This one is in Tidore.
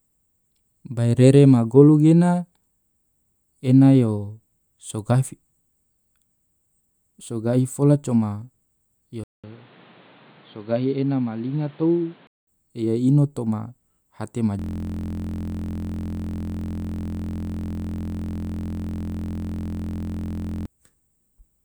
bairere ma golu gena ena yo so gahi fola coma yo sogahi ena ma linga touu iya ino toma hate ma